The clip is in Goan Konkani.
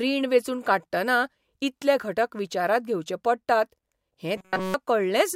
रीण वेंचून काडटना इतले घटक विचारांत घेवचे पडटात हें तांकां कळ्ळेंच